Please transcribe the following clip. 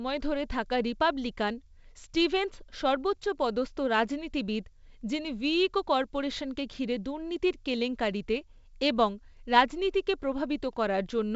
সময় ধরে থাকা রিপাবলিকান, স্টিভেনস সর্বোচ্চ পদস্থ রাজনীতিবিদ যিনি ভিইকো কর্পোরেশনকে ঘিরে দুর্নীতির কেলেঙ্কারিতে এবং রাজনীতিকে প্রভাবিত করার জন্য